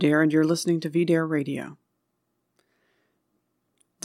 Dare, and you're listening to VDare Radio.